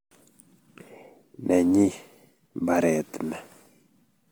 Nenyi mbaret ni